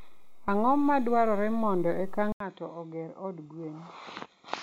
Ang'o madwarore mondo eka ng'ato oger od gwen?